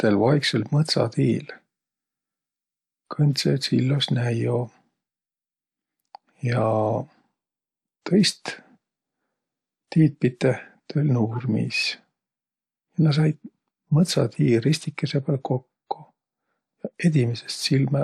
Ütel vaiksõl mõtsatiil kõndsõ üts illos näio. Ja tõist tiid piteh tull' nuurmiis. Nä saiq mõtsatiiristikese pääl kokko. Edimädsest